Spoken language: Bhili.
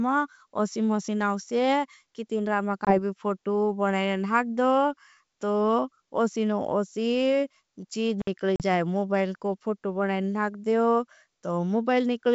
मा ओसी मौसीन आ उसे की तिन्रा मा। भी फोटो बनारें भाग दो तो ओसी नो ओसी चीज निकली। जाएं मुबाल को फोटो बनारें भाग देओ तो मुबाल निकली।